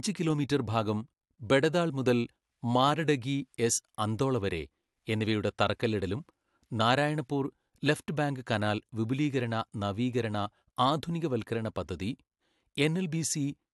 അഞ്ച് കിലോമീറ്റർ ഭാഗം ബഡദാൾ മുതൽ മാരഡഗി എസ് അന്ദോള വരെ എന്നിവയുടെ തറക്കല്ലിടലും നാരായണപൂർ ലെഫ്റ്റ് ബാങ്ക് കനാൽ വിപുലീകരണ നവീകരണ ആധുനികവൽക്കരണ പദ്ധതി എൻഎൽബിസി